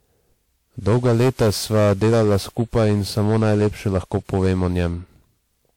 Dolga leta sva delala skupaj in samo najlepše lahko povem o njem.